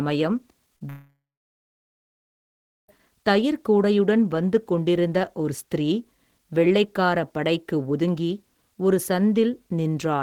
அச்சமயம், தயிர்க் கூடையுடன் வந்து கொண்டிருந்த ஒரு ஸ்திரீ, வெள்ளைக்காரப் படைக்கு ஒதுங்கி, ஒரு சந்தில் நின்றாள்.